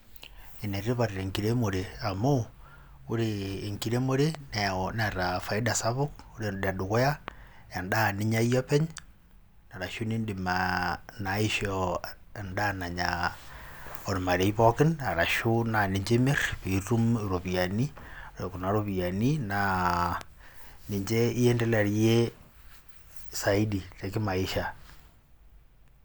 ene tipat enkiremore amu, ore enkiremore neeta faida sapuk. ore ene dukuya naa edaa ninyia iyie openy. arashu nidim naa aishoo edaa nanya ormarei pookin. arashu naa nince imir pee itum iropiyiani. ore kuna ropiyiani naa ninche iendelearie saidi te kimaisha.